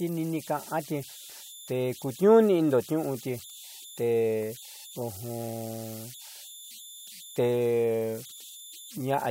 niine ka'anti te kutniuuni inindo tniuuti te ña'achi